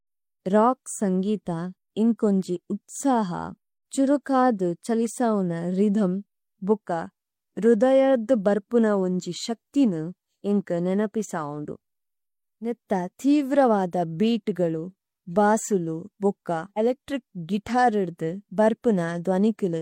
Rock സന്ഗിത ഇന്കോന്ജി ഉത്സഹ, ഛുരുകദു ഛലിസവുന് ര്ഹ്യ്ഥ്മ്, ബുക്ക, രുദയദ്ദ ബര്പുന ഉന്ജി ശക്തിനു ഇന്കു നിനപിസവുദു। നിഥ ഥിവ്രവദ ബേഅത്സ്, വസുലു, ബുക്ക, ഏലേത്രിച് ഗിതരിദ്ദ ബര്പുന ദനികലു,